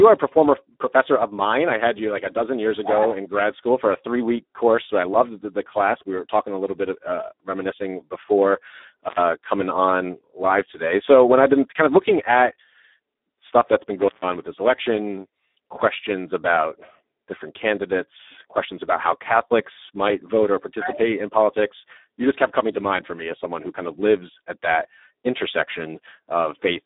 are a performer professor of mine. I had you like a dozen years ago in grad school for a three week course, but I loved the, the, class. We were talking a little bit of, uh, reminiscing before uh, coming on live today. So when I've been kind of looking at stuff that's been with this election, questions about different candidates, questions about how Catholics might vote or participate right. in politics. You just kept coming to mind for me as someone who kind of lives at that intersection of faith,